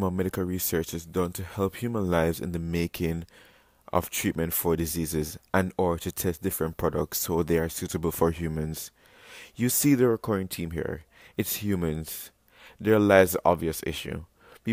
medical research is done to help human lives in the making of treatment for diseases and or to test different products so they are suitable for humans. You see the recurring theme here. It's humans. There lies the obvious issue. We